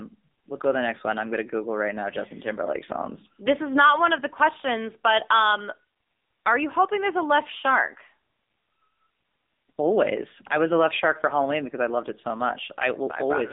we'll go to the next one. I'm going to Google right now Justin Timberlake songs. This is not one of the questions, but um, are you hoping there's a left shark? Always. I was a left shark for Halloween because I loved it so much. I That's will always